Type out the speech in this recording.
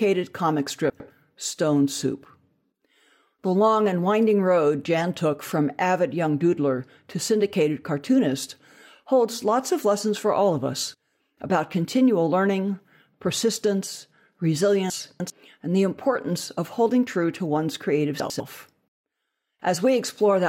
comic strip Stone Soup. The long and winding road Jan took from avid young doodler to syndicated cartoonist holds lots of lessons for all of us about continual learning, persistence, resilience, and the importance of holding true to one's creative self. As we explore that